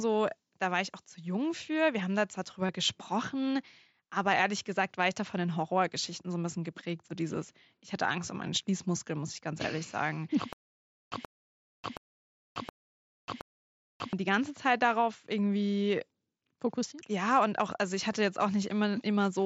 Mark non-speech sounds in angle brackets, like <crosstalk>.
so, da war ich auch zu jung für. Wir haben da zwar drüber gesprochen, aber ehrlich gesagt war ich da von den Horrorgeschichten so ein bisschen geprägt. So dieses, ich hatte Angst um meinen Schließmuskel, muss ich ganz ehrlich sagen. <laughs> die ganze Zeit darauf irgendwie fokussiert. Ja, und auch, also ich hatte jetzt auch nicht immer, immer